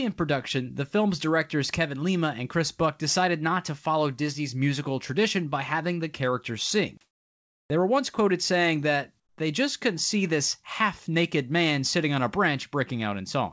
in production, the film's directors Kevin Lima and Chris Buck decided not to follow Disney's musical tradition by having the characters sing. They were once quoted saying that they just couldn't see this half naked man sitting on a branch breaking out in song.